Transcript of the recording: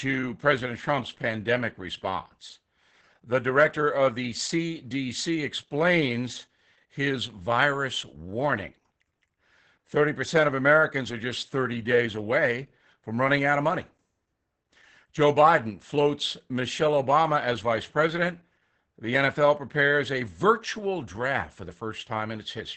into President Trump's pandemic response. The director of the CDC explains his virus warning. 30% of Americans are just 30 days away from running out of money. Joe Biden floats Michelle Obama as vice president the NFL prepares a virtual draft for the first time in its history.